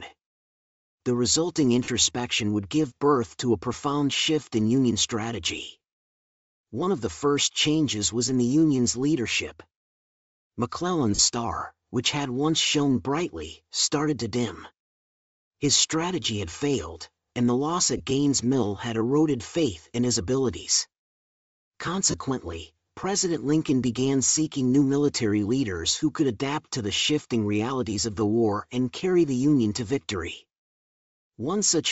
The resulting introspection would give birth to a profound shift in Union strategy one of the first changes was in the union's leadership. McClellan's star, which had once shone brightly, started to dim. His strategy had failed, and the loss at Gaines Mill had eroded faith in his abilities. Consequently, President Lincoln began seeking new military leaders who could adapt to the shifting realities of the war and carry the Union to victory. One such